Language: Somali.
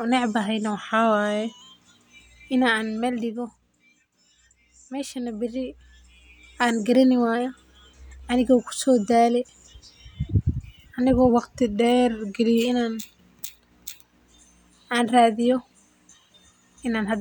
u neceebahay waxaway, inan meldigoh meshan beri angarani wayo amigo kusodalay aniko waqdi deer kaliye, inan AA rathiyoh Ina